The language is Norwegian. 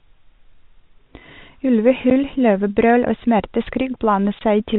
Ulvehyl , løvebrøl og smerteskrik blandet seg